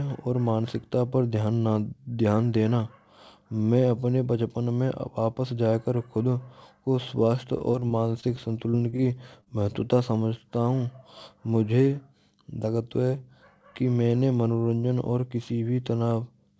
aur mansikta per dhyan na dhyan dena main apne bachpan mein wapas jakar khud us vastu aur mansik santulan ki mahatvata samajhta hun. Mujhe dagad to hai ki maine manoranjan aur kisi bhi tanav